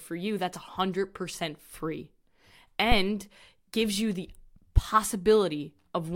for you that's 100% free. And gives you the possibility of